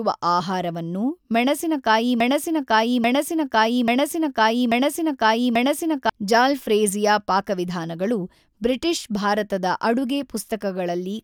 ಆಹಾರವನ್ನು ಮೆಣಸಿನಕಾಯಿ ಜಾಲ್ ಫ಼್ರೇಜ಼ಿಯ ಪಾಕವಿಧಾನಗಳು ಬ್ರಿಟಿಷ್ ಭಾರತದ ಅಡುಗೆ ಪುಸ್ತಕಗಳಲ್ಲಿ